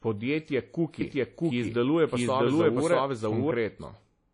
Podjetje Kuki, ki izdeluje pasove za ure, konkretno.